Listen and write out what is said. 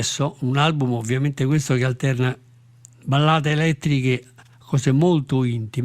adesso, un album ovviamente questo che alterna ballate elettriche cose molto intime.